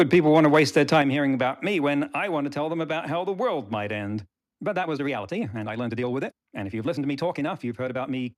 would people want to waste their time hearing about me when I want to tell them about how the world might end? But that was the reality, and I learned to deal with it. And if you've listened to me talk enough, you've heard about me